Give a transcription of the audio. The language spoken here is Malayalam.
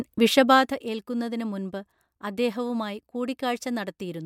വിഷബാധ ഏൽക്കുന്നതിന് മുൻപ് അദ്ദേഹവുമായി കൂടിക്കാഴ്ച നടത്തിയിരുന്നു